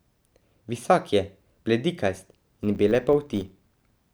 Visok je, bledikast in bele polti.